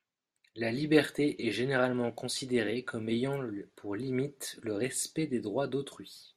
La liberté est généralement considérée comme ayant pour limite le respect des droits d'autrui.